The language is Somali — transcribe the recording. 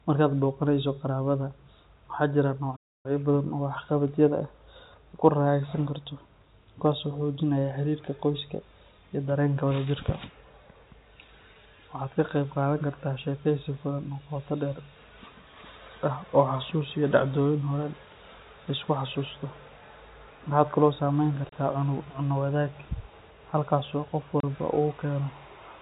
Marka aad booqanayso qaraabada, waxaa jira noocyo badan oo waxqabadyada ah oo aad ku raaxaysan karto, kuwaas oo xoojinaya xiriirka qoyska iyo dareenka wadajirka. Waxaad ka qayb qaadan kartaa sheekaysi furan oo qoto dheer ah oo xasuus iyo dhacdooyin hore la isku xasuusto. Waxaad kaloo samayn kartaa cunno wadaag, halkaas oo qof walba uu keeno